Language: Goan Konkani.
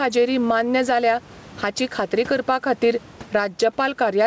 गैरहाजेरी मान्य जाल्या हाची खात्री करपा खातीर राज्यपाल कार्यालया